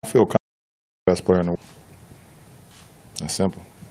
feel best player in the That's simple.